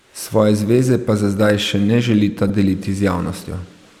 Svoje zveze pa za zdaj še ne želita deliti z javnostjo.